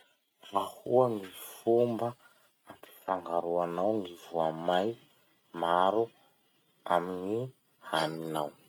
Ahoa gny fomba ampifangaroanao gny voamay maro amy gny haninao?